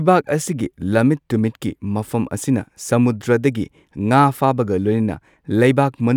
ꯑꯁꯤꯒꯤ ꯂꯝꯃꯤꯠ ꯇꯨꯃꯤꯠꯀꯤ ꯃꯐꯝ ꯑꯁꯤꯅ ꯁꯃꯨꯗ꯭ꯔꯗꯒꯤ ꯉꯥ ꯐꯥꯕꯒ ꯂꯣꯏꯅꯅ ꯂꯩꯕꯥꯛꯀꯤ